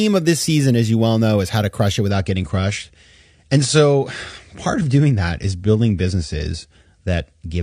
of this season, as you well know, is how to crush it without getting crushed. And so, part of doing that is building businesses that give